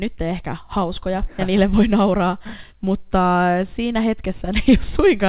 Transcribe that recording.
nyt ehkä hauskoja ja niille voi nauraa, mutta siinä hetkessä ne ei ole suinkaan